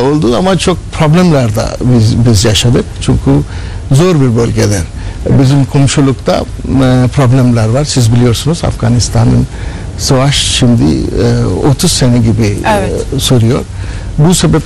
oldu ama çok problemler de biz, biz yaşadık. Çünkü zor bir bölgeden. Bizim komşulukta e, problemler var. Siz biliyorsunuz Afganistan'ın savaş şimdi e, 30 sene gibi evet. e, sürüyor. Bu sebepten